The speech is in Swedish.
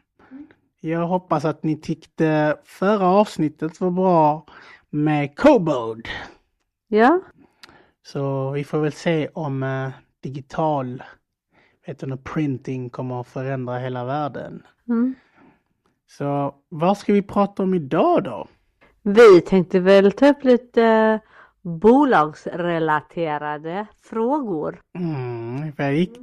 Jag hoppas att ni tyckte förra avsnittet var bra med Kobold. Ja. Så vi får väl se om uh, digital vet du, printing kommer att förändra hela världen. Mm. Så vad ska vi prata om idag då? Vi tänkte väl ta upp lite bolagsrelaterade frågor. Mm, för riktig